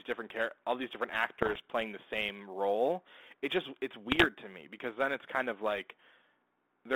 different char- all these different actors playing the same role, it just it's weird to me because then it's kind of like they're